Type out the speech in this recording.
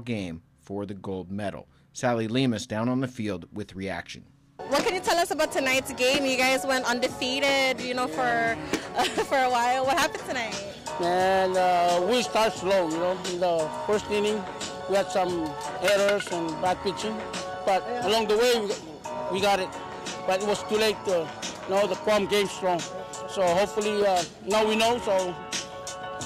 game for the gold medal. Sally Lemus down on the field with reaction. What can you tell us about tonight's game? You guys went undefeated, you know, for uh, for a while. What happened tonight? And uh, we start slow, you know. In the first inning, we had some errors and bad pitching, but along the way, we got it. But it was too late to know, the Guam game strong. So hopefully uh, now we know. So